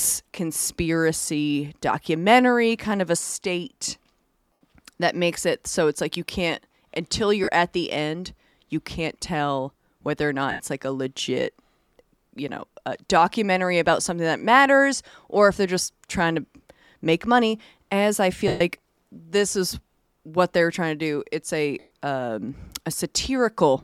conspiracy documentary kind of a state that makes it so it's like you can't until you're at the end, you can't tell whether or not it's like a legit, you know, documentary about something that matters or if they're just trying to make money. As I feel like this is what they're trying to do. It's a um, a satirical